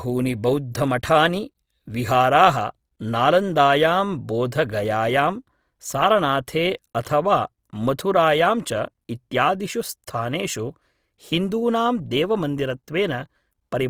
बहूनि बौद्धमठानि विहाराः, नालन्दायां बोधगयायां, सारनाथे अथवा मथुरायां च इत्यादिषु स्थानेषु हिन्दूनां देवमन्दिरत्वेन